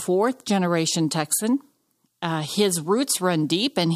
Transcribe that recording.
fourth generation Texan. Uh, his roots run deep, and